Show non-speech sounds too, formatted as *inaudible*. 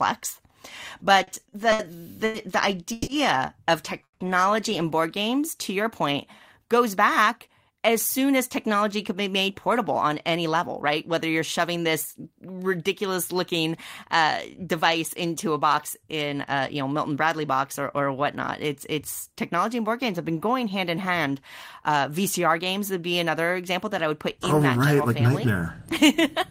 complex but the, the the idea of technology and board games to your point goes back as soon as technology could be made portable on any level, right? Whether you're shoving this ridiculous looking uh, device into a box in a uh, you know Milton Bradley box or, or whatnot, it's it's technology and board games have been going hand in hand. Uh, VCR games would be another example that I would put in oh, that right, general like family, nightmare. *laughs*